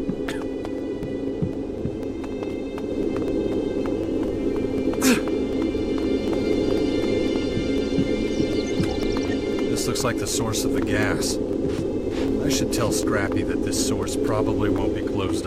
looks like the source of the gas. I should tell Scrappy that this source probably won't be closed